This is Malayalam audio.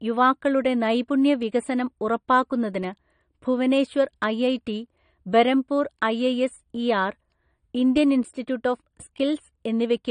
യുവാക്കളുടെ നൈപുണ്യ വികസനം ഉറപ്പാക്കുന്നതിന് Bhubaneswar IIT, Berhampur IISER, Indian Institute of Skills എന്നിവയ്ക്കു